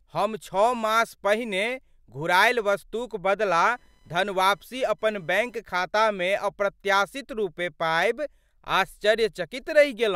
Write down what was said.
हम छओ मास पहिने घुरायल वस्तुक बदला धनवापसी अपन बैङ्क खातामे अप्रत्याशित रूपे पाबि आश्चर्यचकित रहि